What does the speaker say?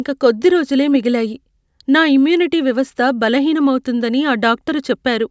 కొద్ది రోజులే మిగిలాయి. నా ఇమ్యూనిటీ వ్యవస్థ బలహీనం అవుతోందని ఆ డాక్టరు చెప్పారు.